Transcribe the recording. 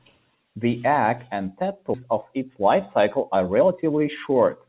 The egg and tadpole of its lifecycle are relatively short.